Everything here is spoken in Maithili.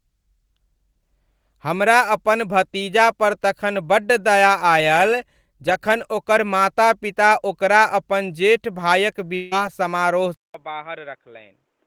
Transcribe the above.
हमरा अपन भतीजा पर तखन बड्ड दया आयल जखन ओकर माता पिता ओकरा अपन जेठ भायक विवाह समारोहसँ बाहर रखलनि।